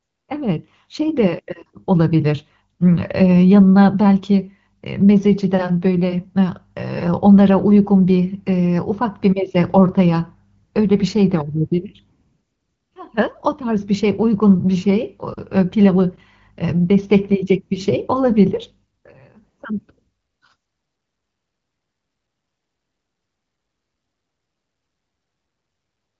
Evet, şey de e, olabilir. Hmm, e, yanına belki e, mezeciden böyle e, e, onlara uygun bir e, ufak bir meze ortaya öyle bir şey de olabilir. Hı, O tarz bir şey uygun bir şey o, e, pilavı e, destekleyecek bir şey olabilir.